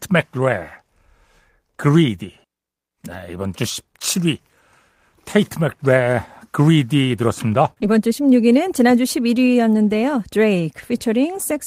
맥레 그리디. 네, 이번 주 17위 테이트 맥레 Greedy 들었습니다. 이번 주 16위는 지난주 11위였는데요. Drake featuring Sexy